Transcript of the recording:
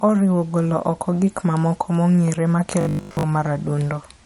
oriwo golo oko gik mamoko mong'ere makelo tuwo mar adundo.